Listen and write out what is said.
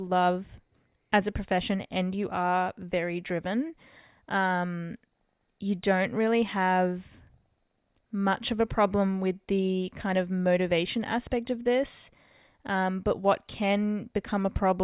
love as a profession and you are very driven, um, you don't really have much of a problem with the kind of motivation aspect of this. Um, but what can become a problem